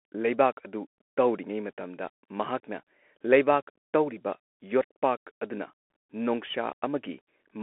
ꯂꯩꯕꯥꯛ ꯑꯗꯨ ꯇꯧꯔꯤꯉꯩ ꯃꯇꯝꯗ ꯃꯍꯥꯛꯅ ꯂꯩꯕꯥꯛ ꯇꯧꯔꯤꯕ ꯌꯣꯠꯄꯥꯛ ꯑꯗꯨꯅ ꯅꯣꯡꯁꯥ ꯑꯃꯒꯤ